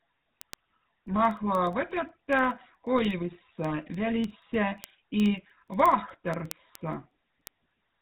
Mahla võtõta koivussõ, välissä i vaahtõrõssõ.